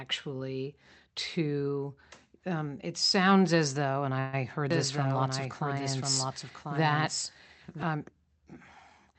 actually to um, it sounds as though, and I heard this from lots of clients, that um,